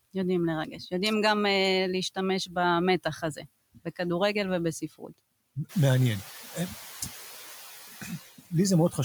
יודעים לרגש. יודעים גם uh, להשתמש במתח הזה, בכדורגל ובספרות. מעניין. אה, לי זה מאוד